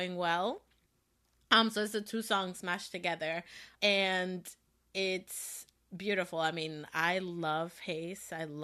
Well. Um, so it's the two songs smashed together, and it's beautiful. I mean, I love Heize. I